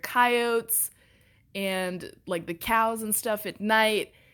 coyotes and like the cows and stuff at night.